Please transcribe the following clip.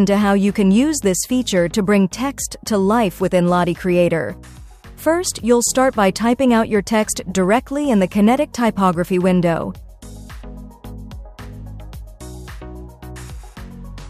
into how you can use this feature to bring text to life within Lottie Creator. First, you'll start by typing out your text directly in the Kinetic Typography window.